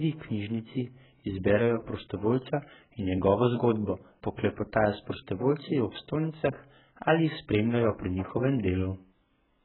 knjižnici izberejo prostovoljca in njegovo zgodbo, poklepetajo s prostovoljci ob stojnicah ali jih spremljajo pri njihovem delu.